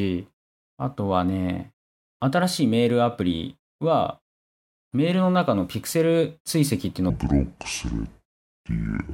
し、あとはね、新しいメールアプリはメールの中のピクセル追跡っていうのをブロックするっていう